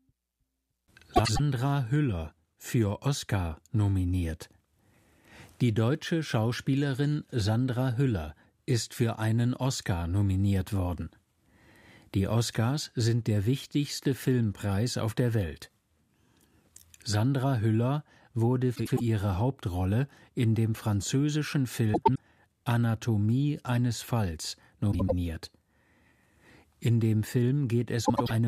Sandra Hüller für Oscar nominiert. Die deutsche Schauspielerin Sandra Hüller ist für einen Oscar nominiert worden. Die Oscars sind der wichtigste Filmpreis auf der Welt. Sandra Hüller wurde für ihre Hauptrolle in dem französischen Film Anatomie eines Falls nominiert. In dem Film geht es um eine